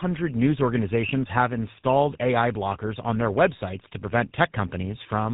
600 news organizations have installed AI blockers on their websites to prevent tech companies from